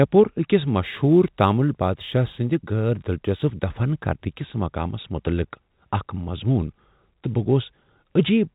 پوٚر أکس مشہور تامل بادشاہ سٕنٛد غیر دلچسپ دفن کرنہٕ کس مقامس متعلق اکھ مضمون تہٕ بہٕ گوس عجیب